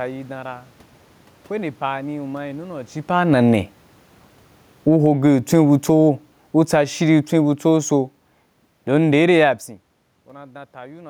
tayi dan ra kowani a pa wani u ma yi nu u ma cí apa wa na ne, u ho ge tswin butso u, u tsa shiri tswin butso u so, don do da ga gi re ya pyin ku na dan tayi